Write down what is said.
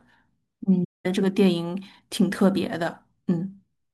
嗯，得这个电影挺特别的，嗯。